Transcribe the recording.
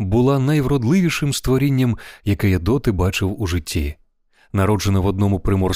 була найвродливішим створінням, яке я доти бачив у житті. Народжена в одному приморському